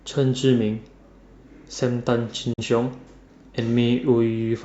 Chen Zhiming SAM Tan Chin Siong and May Ooi Yu